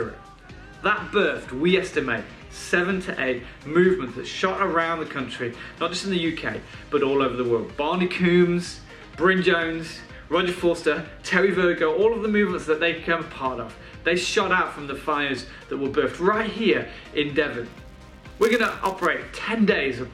That birthed, we estimate, seven to eight movements that shot around the country, not just in the UK, but all over the world. Barney Coombs, Bryn Jones, Roger Forster, Terry Virgo, all of the movements that they became part of, they shot out from the fires that were birthed right here in Devon. We're going to operate 10 days of